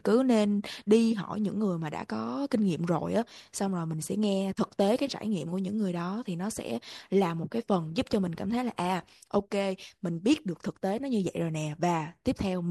cứ nên đi hỏi những người mà đã có kinh nghiệm rồi á xong rồi mình sẽ nghe thực tế cái trải nghiệm của những người đó thì nó sẽ là một cái phần giúp cho mình cảm thấy là à ok mình biết được thực tế nó như vậy rồi nè và tiếp theo